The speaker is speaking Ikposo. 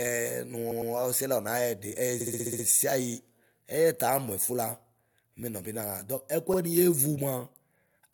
nu ɔsiɛ la ɔnaya de ɛyisiayi; ɛyɛtamuɛfu la mɛ nɔbi naɣa dɔk ɛkuɛ nilevu mua